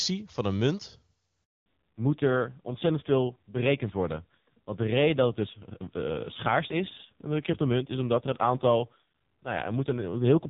van een munt moet er ontzettend veel berekend worden. Want de reden dat het dus eh, eh, schaars is, de cryptomunt, is omdat er een aantal, nou ja, er moeten heel